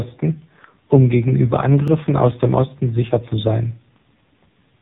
um gegenüber Angriffen aus dem Osten sicher zu sein.